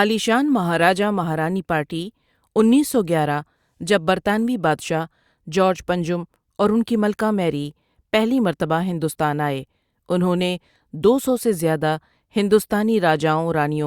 عالیشان مہاراجہ مہارانی پارٹی انیس سو گیارہ جب برطانوی بادشاہ جارج پنجم اور انکی ملکہ میری پہلی مرتبہ ہندوستان آئےانہوں نے دو سو سے زیادہ ہندوستانی راجاؤں رانیوں